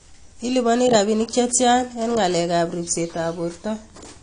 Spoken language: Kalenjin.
Iliponi rapinik chetyan en ngalekap ripsetap borto?